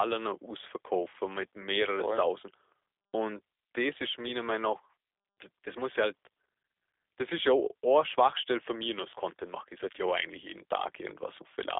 Hallen ausverkaufen mit mehreren Voll. Tausend. Und das ist meiner Meinung nach, das muss halt, das ist ja auch eine Schwachstelle von mir, das Content mache. Ich sollte ja eigentlich jeden Tag irgendwas aufladen,